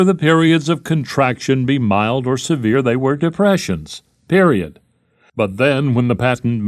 the periods of contraction be mild or severe, they were depressions. Period. But then, when the patent